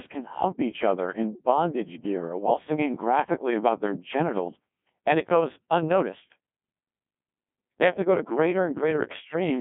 can hump each other in bondage gear while singing graphically about their genitals, and it goes unnoticed. They have to go to greater and greater extremes